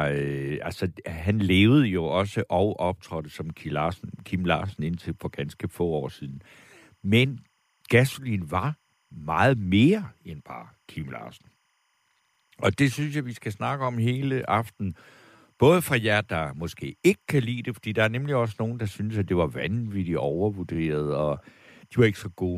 Øh, altså, han levede jo også og optrådte som Kim Larsen, Kim Larsen indtil for ganske få år siden. Men Gasolin var meget mere end bare Kim Larsen. Og det synes jeg, vi skal snakke om hele aften. Både fra jer, der måske ikke kan lide det, fordi der er nemlig også nogen, der synes, at det var vanvittigt overvurderet, og øh, de var ikke så gode